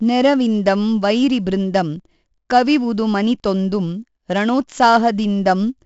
ನೆಱವಿಂದಂ ವೈರಿಬೃಂದಂ ಕವಿವುದುಮನಿತೊಂದುಂ ರಣೋತ್ಸಾಹದಿಂದಂ